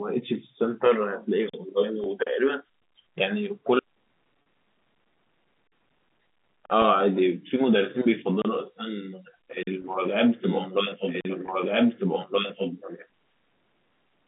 ما لقيتش في السنتر هتلاقيه اونلاين وتقريبا يعني كل اه عادي في مدرسين بيفضلوا اصلا المراجعات بتبقى اونلاين افضل يعني